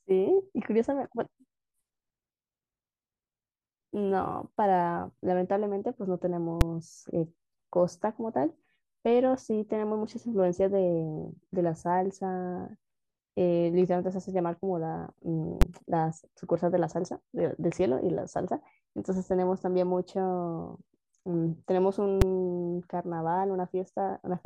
Sí, y curiosamente, No, para, lamentablemente, pues no tenemos eh, costa como tal, pero sí tenemos muchas influencias de, de la salsa. eh, literalmente se hace llamar como la, mm, las sucursales de la salsa, de- del cielo y la salsa. Entonces tenemos también mucho, mm, tenemos un carnaval, una fiesta, una